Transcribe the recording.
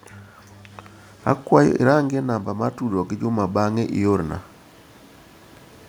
Akwayo irang'i namba mar tudruok gi Juma bang'e iorna.